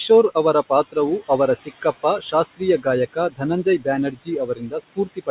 ಕಿಶೋರ್ ಅವರ ಪಾತ್ರವು ಅವರ ಚಿಕ್ಕಪ್ಪ, ಶಾಸ್ತ್ರೀಯ ಗಾಯಕ, ಧನಂಜಯ್ ಬ್ಯಾನರ್ಜಿ ಅವರಿಂದ ಸ್ಫೂರ್ತಿ ಪಡೆದಿದೆ.